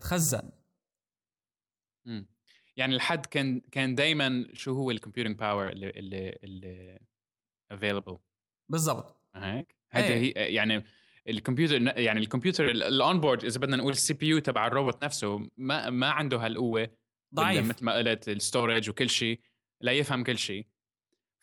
تتخزن يعني الحد كان كان دائما شو هو الكمبيوتنج باور اللي اللي اللي افيلبل بالضبط هيك هذا إيه. هي يعني الكمبيوتر يعني الكمبيوتر الاون بورد اذا بدنا نقول السي بي يو تبع الروبوت نفسه ما ما عنده هالقوه ضعيف مثل ما قلت الستورج وكل شيء لا يفهم كل شيء